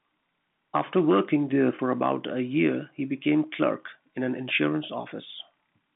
After working there for about a year he became clerk in an insurance office.